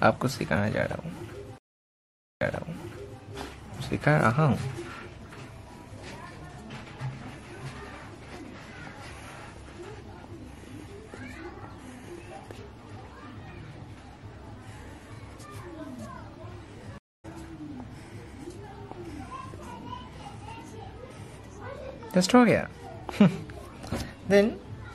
आपको सिखाना चाह रहा हूँ सिखा रहा हूँ टेस्ट हो गया देन